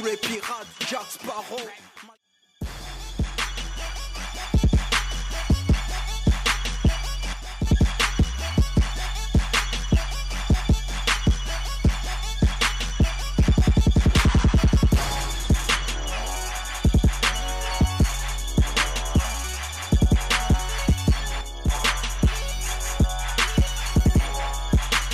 les pirates. Jack Sparrow.